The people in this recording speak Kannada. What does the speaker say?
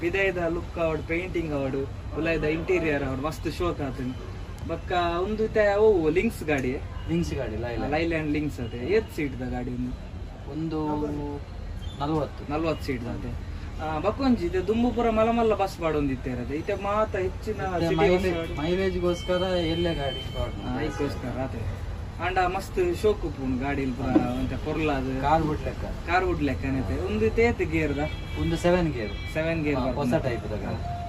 ಪಿದಾಯ್ದ ಲುಕ್ ಅವಡ್ ಪೇಂಟಿಂಗ್ ಅವಡು ಉಲಾಯ್ದ ಇಂಟೀರಿಯರ್ ಅವಡು ಮಸ್ತ್ ಶೋಕ್ ಆತನ್ ಬಕ್ಕ ಒಂದು ಇತ್ತೆ ಲಿಂಕ್ಸ್ ಗಾಡಿ ಲಿಂಕ್ಸ್ ಗಾಡಿ ಲೈಲ್ಯಾಂಡ್ ಲಿಂಕ್ಸ್ ಅತೆ ಏತ್ ಸೀಟ್ ದ ಗಾಡಿ ಒಂದು ಒಂದು ನಲ್ವತ್ತು ನಲ್ವತ್ತು ಸೀಟ್ ಅದೇ ಬಕ್ಕೊಂಜಿ ಇದು ದುಂಬುಪುರ ಮಲಮಲ್ಲ ಬಸ್ ಬಾಡೊಂದಿತ್ತೇರದ ಇತ್ತೆ ಮಾತ ಹೆಚ್ಚಿನ ಮೈಲೇಜ್ಗೋಸ್ಕರ ಎಲ್ಲ ಗಾಡಿ ಬೈಕ್ಗೋಸ್ಕರ ಅದೇ ಆಂಡ ಮಸ್ತ್ ಶೋಕು ಪೂಣ್ ಗಾಡಿ ಅಂತ ಕೊರ್ಲಾದ ಕಾರ್ ವುಡ್ ಲೆಕ್ಕ ಕಾರ್ ವುಡ್ ಲೆಕ್ಕ ಅನ್ನತ್ತೆ ಒಂದು ತೇತ್ ಗೇರ್ದ ಒಂದು ಸೆವೆನ್ ಗೇರ್ ಸೆವೆನ್ ಗೇರ್ ಹೊಸ ಟೈಪ್